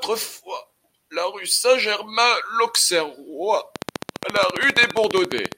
autrefois la rue Saint-Germain-l'Auxerrois à la rue des Bourdonnais.